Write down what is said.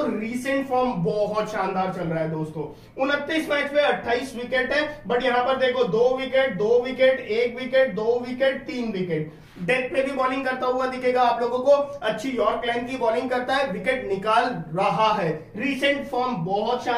recent form बहुत शानदार चल रहा है दोस्तों उनतीस मैच में 28 विकेट है बट यहां पर देखो दो विकेट दो विकेट एक विकेट दो विकेट तीन विकेट डेथ पे भी बॉलिंग करता हुआ दिखेगा आप लोगों को अच्छी यॉर्क लाइन की बॉलिंग करता है विकेट निकाल रहा है रीसेंट फॉर्म बहुत